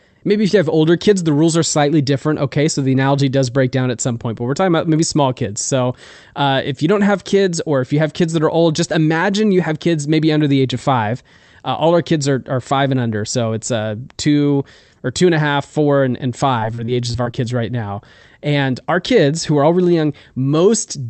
Maybe if you have older kids, the rules are slightly different. Okay, so the analogy does break down at some point, but we're talking about maybe small kids. So uh, if you don't have kids or if you have kids that are old, just imagine you have kids maybe under the age of five. Uh, all our kids are, are five and under, so it's uh, two or two and a half, four, and, and five are the ages of our kids right now. And our kids, who are all really young, most